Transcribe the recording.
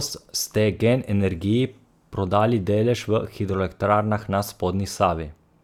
ste Gen energiji prodali delež v Hidroelektrarnah na spodnji Savi.